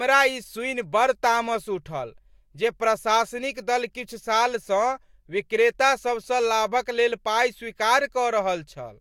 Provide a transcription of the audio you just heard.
ई सुनि बड़ तामस उठल जे प्रशासनिक दल किछु सालसँ विक्रेता सभसँ लाभक लेल पाइ स्वीकार कऽ रहल छल।